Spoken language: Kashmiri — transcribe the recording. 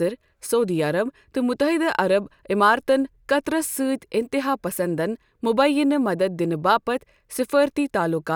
سعودی عرب تہٕ متحدہ عرب عماراتن قطرس سۭتۍ انتہا پسندن مبیعنہٕ مدتھ دِنہٕ باپتھ سفارتی تعلقات